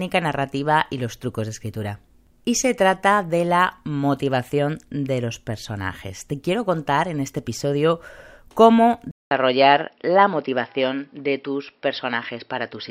técnica narrativa y los trucos de escritura. Y se trata de la motivación de los personajes. Te quiero contar en este episodio cómo desarrollar la motivación de tus personajes para tus